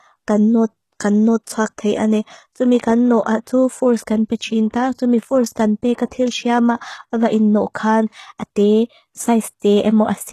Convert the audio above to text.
kan not txua txina ne, txumi kan not a tu force kan pek txinta. Txumi force kan pek a til txia ma, ala in not kan, a de, sais de, emu